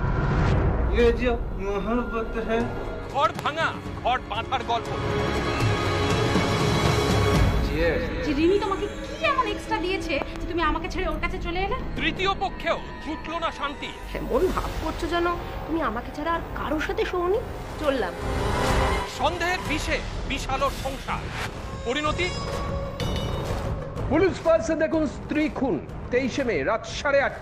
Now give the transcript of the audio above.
ये जो मोहब्बत है করছো যেন তুমি আমাকে ছাড়া আর কারোর সাথে শোনি চললাম সন্দেহের বিষে বিশাল সংসার পরিণতি পুলিশ পার্সে দেখুন স্ত্রী খুন তেইশে মে রাত সাড়ে